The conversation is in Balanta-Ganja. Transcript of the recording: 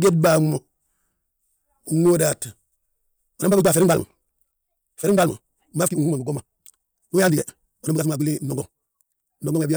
ugéd bàg mo. Unŋóodat, unan bà biɓaa ferin ɓaali ma, ferin ɓaali ma, fmagi huuŋ ma ngi gwom ma. Ndu uyaanti ge unan bigaŧi mo a gwili fnongoŋ, fnongoŋ biyaa